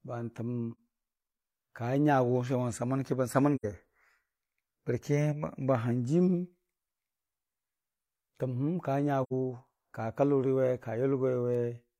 bamtəm ka nyagʊ n'sʊwemo n'samən ki bən samənge bərki n'bahanjii təmhəmka nyagʊ ka kalʊwʊ we ka yʊlgoriwe